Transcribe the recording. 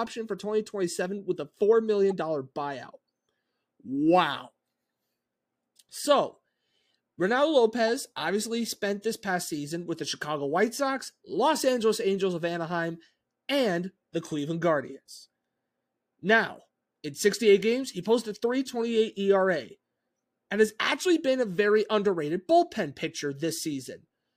option for 2027 with a 4 million dollar buyout. Wow. So, Ronaldo Lopez obviously spent this past season with the Chicago White Sox, Los Angeles Angels of Anaheim, and the Cleveland Guardians. Now, in 68 games, he posted 328 ERA and has actually been a very underrated bullpen pitcher this season.